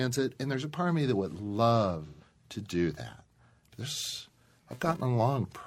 it. And there's a part of me that would love to do that. There's, I've gotten along